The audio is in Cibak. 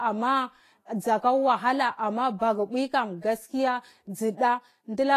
amma saka wahala, amma baku mbuyikam tsuda duloka